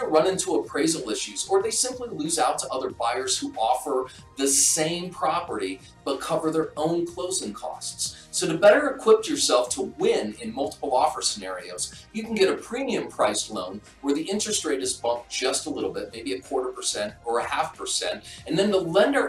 to run into appraisal issues or they simply lose out to other buyers who offer the same property but cover their own closing costs. So to better equip yourself to win in multiple offer scenarios, you can get a premium priced loan where the interest rate is bumped just a little bit, maybe a quarter percent or a half percent, and then the lender